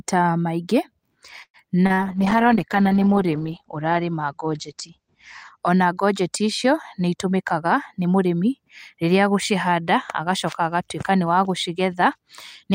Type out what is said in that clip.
maita maingĩ na nĩ haronekana nĩ mũrĩmi ũrarĩma ngonjeti, ona ngonjeti icio nĩ itũmĩkaga nĩ mũrĩmi rĩrĩa agũcihanda agacoka agũtuĩka nĩ wa gũcigetha. Nĩ